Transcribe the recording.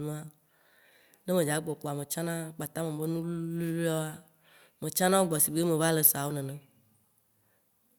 ne me dza gbɔ kpoa metsɔna akpata me be nu wluiwluiwoa, metsanawo gbɔ sigbe be meva le sa wo nene.